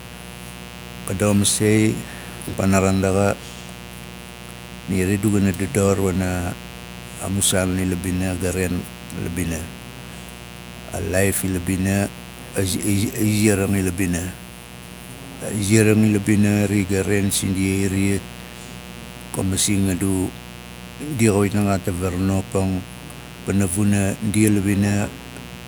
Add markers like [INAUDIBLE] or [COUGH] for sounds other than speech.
ka daxa masei paanaraan daxa ni ari a du gana dafor wana a mun saar ila bina ga ren la bina [NOISE] a iziaring la bina xari ga ren sindia iriyat ka masing a dia xawit di gaat a varanopang pana vuna [NOISE] ndia la bina